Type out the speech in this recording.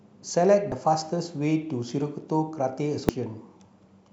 select the fastest way to Shitoryu Karate Association